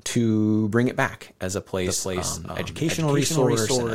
to bring it back as a place, um, educational resource, and a